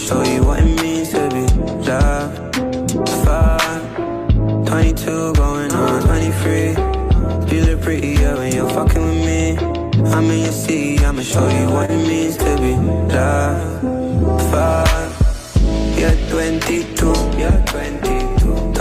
show you what it means to be loved. 22 prettier when you're fucking with me. I'm in your city, I'ma show you what it means to be loved. Fuck. You're 22, you're 22.